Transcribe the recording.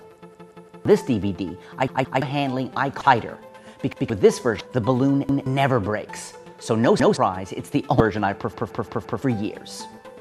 But on this DVD, I teach you a handling I call airtighter, because with this version, the balloon never breaks. So no surprise, it's the only version I've performed for years.